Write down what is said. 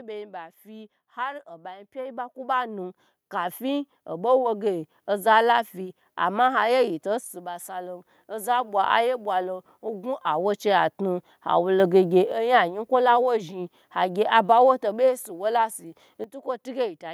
bo zhn ba sa ar oba yin pyi ba ku banu kafi obowo oza lafi ama ha yiye yito sibasa lon oza bwa oya bwa n gwawo cha tun awo oyanyi kwo lowo zhn agye aba wo to boisi wola si atige yita